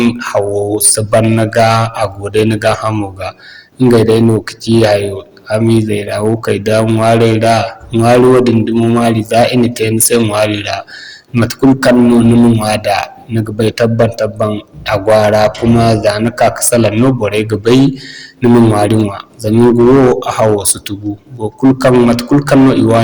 hawo si ban ni ga a go day ni gaa hamo ra. Ɲgay no ka ci hayo hamizey ra wookay da ŋwaaray ra, ɲwaari wadin dumo ɲwaari za i na te ni se ɲwaari ra matekul kaŋ no ni na ɲwa da ni ga bay tabbat-yabbat, a go a ra kuma za ni ka'ka salaŋ no boray ga bay ni na ɲwaari ɲwa ɲga wo a hawo si tugu matekul kaŋ i waani